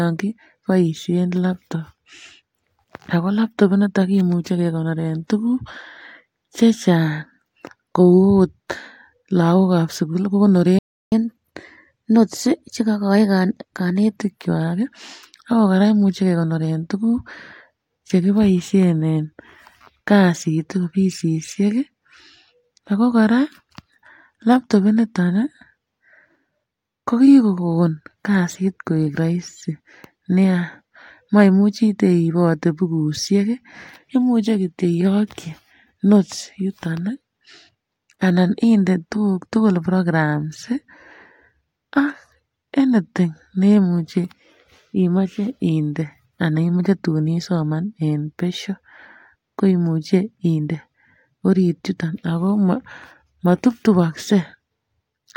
yon kiboishen laptop ako laptop initon kimuche kekonoren tukuk che Chang kou ot lokok ab sukul ko konoret notes sii chekokoi konetik kwak kii ak kora imuche kekonoren tukuk che kiboishen en kasit offisisiek kii. Ako Koraa laptop initon nii ko kikokon kasit koik roisi nia moimuchi teibote bukushek kii imuche kityok iyoki notes yuton nii anan inde tukuk tukul programs sii ak anything neimuchi imoche inde anan imuche tuk isoman en besho koimuche inde orit yuton, ako motuptubokse